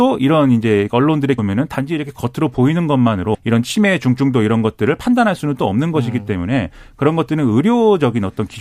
또 이런 이제 언론들의 보면은 단지 이렇게 겉으로 보이는 것만으로 이런 치매 중증도 이런 것들을 판단할 수는 또 없는 것이기 음. 때문에 그런 것들은 의료적인 어떤